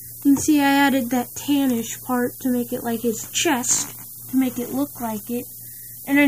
can see I added that tannish part to make it like his chest, to make it look like it. And I